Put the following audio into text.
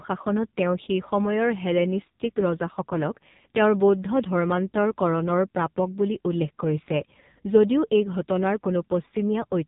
অনুশাসনত তেওঁ সেই সময়ৰ হেলেনিষ্টিক ৰজাসকলক তেওঁৰ বৌদ্ধ ধৰ্মান্তৰকৰণৰ প্ৰাপক বুলি উল্লেখ কৰিছে, যদিও এই ঘটনাৰ কোনো পশ্চিমীয়া